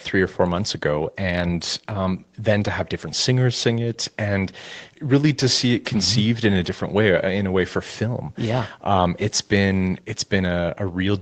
three or four months ago, and um, then to have different singers sing it, and really to see it mm-hmm. conceived mm-hmm. in a different way, uh, in a way for film. Yeah, um, it's been it's been a, a real